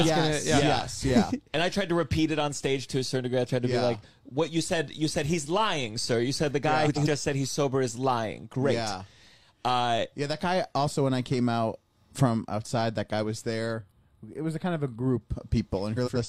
yes, gonna, yeah. yes, yeah. and I tried to repeat it on stage to a certain degree. I tried to yeah. be like, "What you said? You said he's lying, sir. You said the guy yeah. who just said he's sober is lying. Great. Yeah. Uh, yeah, that guy also when I came out from outside, that guy was there it was a kind of a group of people, and if you're